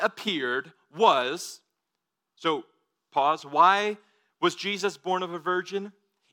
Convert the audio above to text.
appeared was, so pause, why was Jesus born of a virgin